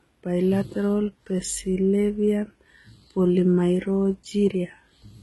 biletaral perisylvanian polymirogyria